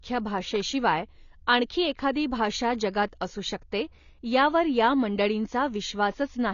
भाषेशिवाय आणखी एखादी भाषा जगात असू शकते, यावर या मंडळींचा विश्वासच